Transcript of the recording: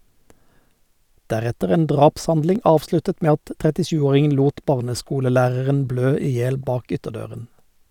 Deretter en drapshandling, avsluttet med at 37-åringen lot barneskolelæreren blø i hjel bak ytterdøren.